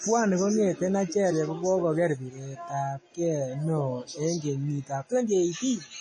Pwani kongete Nigeria kokogoger piretabke neo eng kenyit ab 2018